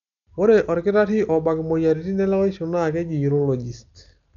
Ore olkitarri obak moyiaritin elewaisho naa keji urologist.